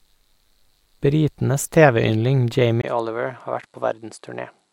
Britenes tv-yndling Jamie Oliver har vært på verdensturné.